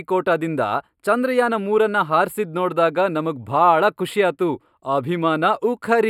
ಶ್ರೀಹರಿಕೋಟಾದಿಂದ ಚಂದ್ರಯಾನ ಮೂರನ್ನ ಹಾರ್ಸಿದ್ ನೋಡ್ದಾಗ ನಮಗ್ ಭಾಳ ಖುಷಿಯಾತು, ಅಭಿಮಾನ ಉಕ್ಕ್ಹರೀತು.